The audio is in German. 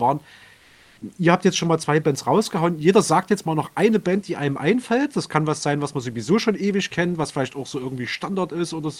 wahren. Ihr habt jetzt schon mal zwei Bands rausgehauen. Jeder sagt jetzt mal noch eine Band, die einem einfällt. Das kann was sein, was man sowieso schon ewig kennt, was vielleicht auch so irgendwie Standard ist oder